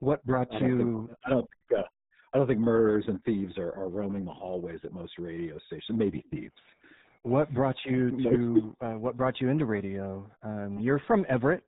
What brought I you? Think, I don't think. Uh, I don't think murderers and thieves are, are roaming the hallways at most radio stations. Maybe thieves. What brought you to uh, what brought you into radio? Um, you're from Everett,